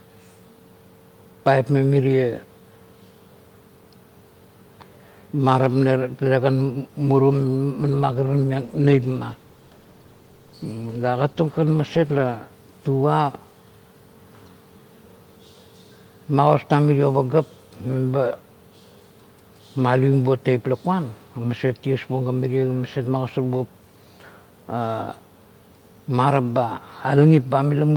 paip meng mirie marap la talekan murum man magirarameng neip ma. Ga agatunkan maset la tugua magosar tang mirio pagap me ba alivim buong teip lakuan ga maset ties buong ga mirie ga maset magosarbuong marap ga alangip ba mila